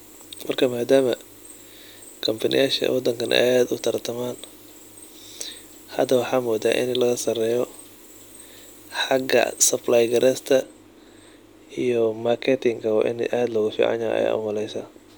Marka maadaama kampaniyaasha wadankan aad u tartamaan, hada waxaa moodaa in laga saareeyo haga saplaygraysta iyo marketing in aad laga ficanyahay ayaa u malaysa.